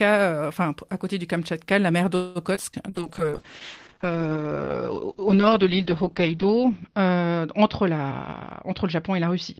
Kamchatka, enfin, à côté du Kamchatka, la mer Dokotsk, donc au nord de l'île de Hokkaido, entre, entre le Japon et la Russie.